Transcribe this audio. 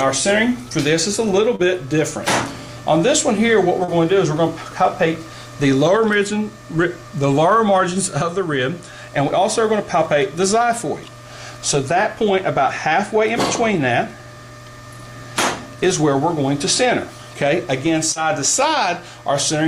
our centering for this is a little bit different. On this one here, what we're going to do is we're going to palpate the lower margin, the lower margins of the rib, and we also are going to palpate the xiphoid. So that point about halfway in between that is where we're going to center. Okay, again, side to side, our centering